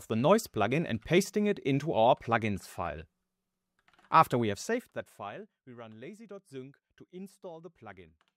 the noise plugin and pasting it into our plugins file. After we have saved that file, we run lazy.sync to install the plugin.